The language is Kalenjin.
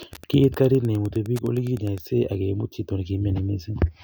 kiit karit neimuti biik oleginyoisee, agemut chitonegimyoni missing